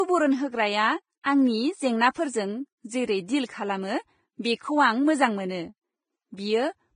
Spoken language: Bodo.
सुबुरुन होग्राया आंनि जेंनाफोरजों जेरै डिल खालामो बेखौ आं मोजां मोनो। बियो